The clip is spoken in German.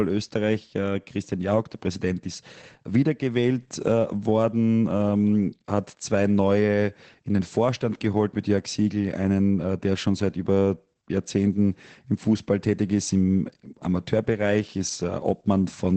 Österreich, äh, Christian Jauch, der Präsident, ist wiedergewählt äh, worden, ähm, hat zwei neue in den Vorstand geholt mit Jörg Siegel, einen, der schon seit über Jahrzehnten im Fußball tätig ist, im Amateurbereich, ist äh, Obmann von